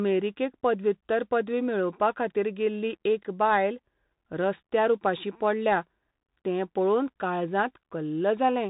अमेरीकेक पदव्युत्तर पदवी मेळोवपा खातीर गेल्ली एक बायल रस्त्यार उपाशी पडल्या तें पळोवन काळजांत कल्ल जालें.